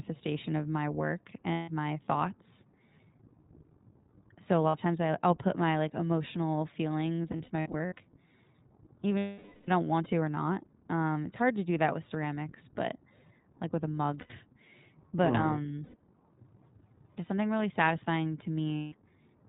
manifestation of my work and my thoughts. So a lot of times I, I'll put my like emotional feelings into my work, even don't want to or not. Um, it's hard to do that with ceramics, but like with a mug. but um, there's something really satisfying to me